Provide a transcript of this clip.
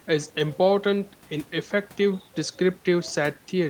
is important in effective descriptive set